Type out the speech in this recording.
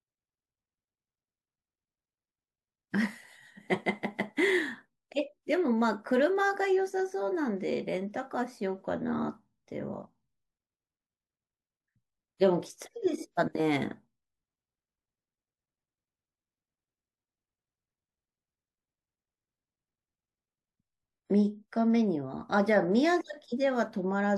え、でもまあ、車が良さそうなんで、レンタカーしようかなっては。でもきついですかね。3日目には、あ、じゃあ宮崎では泊まら